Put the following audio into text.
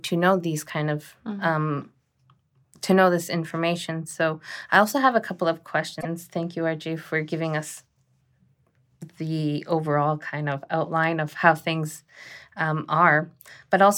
to know these kind of, mm-hmm. um, to know this information. So I also have a couple of questions. Thank you, RJ, for giving us the overall kind of outline of how things um, are, but